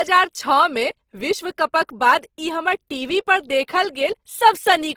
हजार छओ मे विश्व कपक बाद ई हमर टीवी पर देखल गेल सबसँ नीक